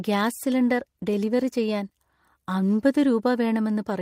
gas cylinder delivery ചെയ്യാൻ അമ്പത് രൂപ വേണമെന്ന്